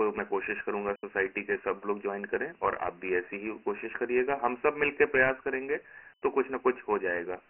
मैं कोशिश करूंगा सोसाइटी के सब लोग ज्वाइन करें और आप भी ऐसी ही कोशिश करिएगा हम सब मिलकर प्रयास करेंगे तो कुछ ना कुछ हो जाएगा